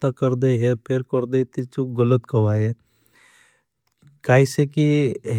करदे, हेर पेर करदे, ती चूग गलत करवा है। काईसे की